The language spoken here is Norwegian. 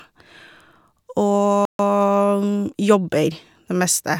Og jobber, det meste.